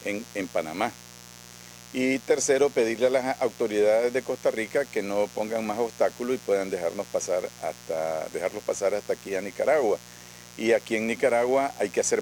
en, Panamá. Y tercero, pedirle a las autoridades de Costa Rica que no pongan más obstáculos y puedan dejarnos pasar hasta, dejarlos pasar hasta aquí a Nicaragua. Y aquí en Nicaragua hay que hacer